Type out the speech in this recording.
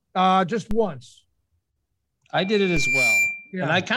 Uh, just once. I did it as well, yeah. and I kind